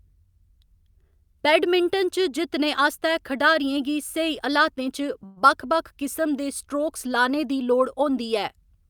Badminton च जित्तने आस्तै, खढारियें गी स्हेई हलातें च बक्ख बक्ख किसम दे स्ट्रोक्स लाने दी लोड़ होंदी ऐ।